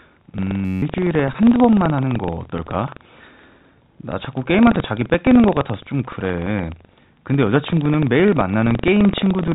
음, 일주일에 한두 번만 하는 거 어떨까? 나 자꾸 게임한테 자기 뺏기는 것 같아서 좀 그래. 근데 여자친구는 매일 만나는 게임 친구들이